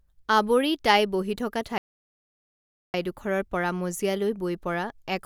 আৱৰি তাই বহি থকা ঠাইডোখৰৰ পৰা মজিয়ালৈ বৈ পৰা